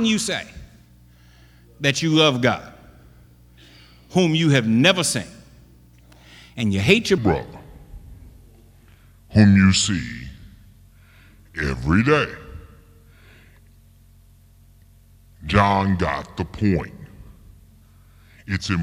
you say that you love God, whom you have never seen, and you hate your brother, whom you see every day? John got the point. It's